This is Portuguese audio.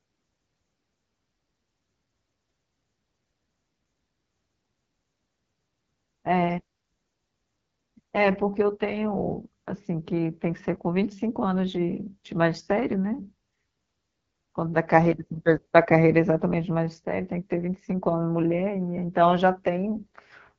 é, é porque eu tenho, assim, que tem que ser com 25 anos de, de magistério, né? quanto da carreira, da carreira exatamente de magistério, tem que ter vinte e cinco anos mulher, e então eu já tenho,